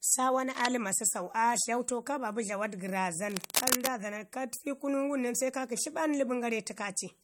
Saawana ləma səsau aa dlautau kaa babu dlawaɗ gərrazan ka təfi kunu ngun se kaiki tləɓan ləmən gara ii təka ci.